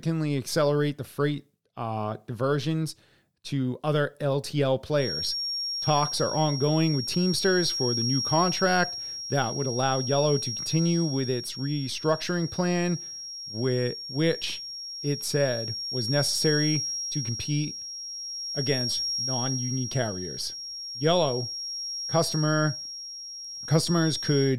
accelerate the freight uh, diversions to other LTL players. Talks are ongoing with Teamsters for the new contract that would allow Yellow to continue with its restructuring plan, which it said was necessary to compete against non-union carriers. Yellow customer customers could